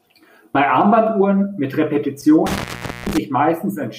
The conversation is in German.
Bei Armbanduhren mit Repetition sich meistens ein